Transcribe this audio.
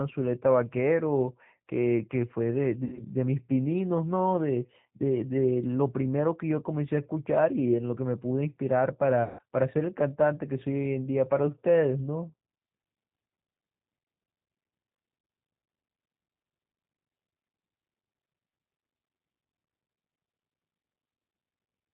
Zuleta Vaquero, que, que fue de, de, de mis pininos, ¿no? De, de, de lo primero que yo comencé a escuchar y en lo que me pude inspirar para, para ser el cantante que soy hoy en día para ustedes, ¿no?